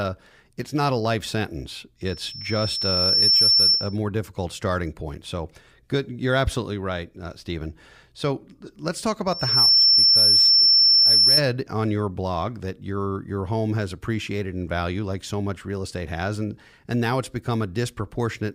a it's not a life sentence. It's just a, it's just a, a more difficult starting point. So good, you're absolutely right, uh, Stephen. So let's talk about the house because I read on your blog that your your home has appreciated in value like so much real estate has, and and now it's become a disproportionate